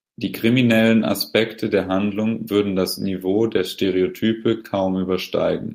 Die kriminellen Aspekte der Handlung würden das Niveau der Stereotype kaum übersteigen.